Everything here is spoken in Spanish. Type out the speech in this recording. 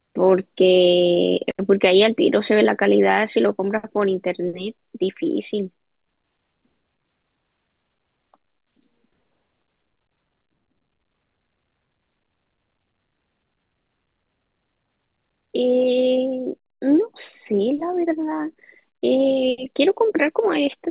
porque, porque ahí al tiro se ve la calidad, si lo compras por internet, difícil. Eh, no sé, la verdad. Eh, quiero comprar como estas